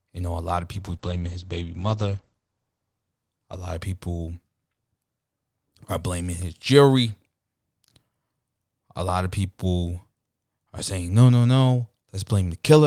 You know, a lot of people blaming his baby mother. A lot of people are blaming his jury. A lot of people are saying, no, no, no, let's blame the killer.